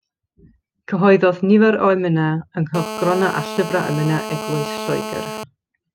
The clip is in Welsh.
Cyhoeddodd nifer o emynau yng nghylchgronau a llyfrau emynau Eglwys Lloegr.